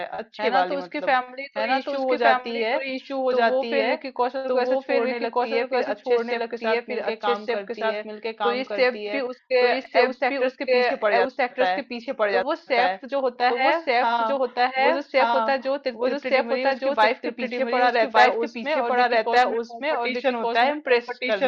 अच्छे वाली मतलब है ना तो उसकी फैमिली थोड़ी इश्यू हो जाती है तो वो फिर विक्की कौशल को ऐसे छोड़ने लगती है फिर अच्छे सेफ के साथ मिलके काम करती है तो ये सेफ भी उसके उस एक्ट्रेस के पीछे पड़ जाता है तो वो सेफ जो होता है हाँ वो जो शेफ होता है जो ति- तृप्ति डिमरी उसकी वाइफ के पीछे पड़ा रहता है उसमें और विक्की कौशल में कंपटीशन